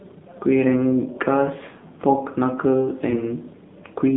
Kueh Rengas Pork Knuckle and Kuih